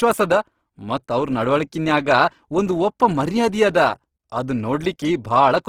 ವಿಶ್ವಾಸದ.. ಮತ್ ಅವ್ರ್ ನಡವಳ್ಕಿನ್ಯಾಗ ಒಂದ್ ಒಪ್ಪ ಮರ್ಯಾದಿಯದ, ಅದ್ ನೋಡ್ಲಿಕ್ಕಿ ಭಾಳ